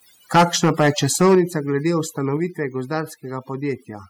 Kakšna pa je časovnica glede ustanovitve gozdarskega podjetja?